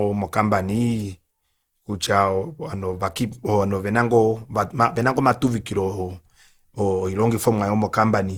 yomo company kutya ovanhu ovanhu ovena ongoo omatuvikilo oilongifwamo yomo campany